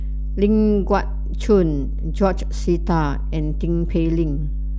Ling Geok Choon George Sita and Tin Pei Ling